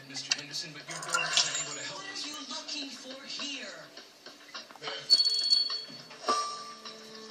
Mr. Henderson, but your daughter's not able to help us. What are you looking for here?